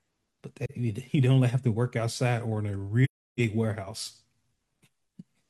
but that, you you don't have to work outside or in a really big warehouse.